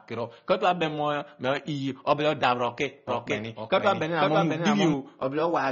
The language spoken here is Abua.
kiro, katue abem mo eih obile odap roki kua bean mo okpeni, ma mo mi kuu dighio obile owaaghi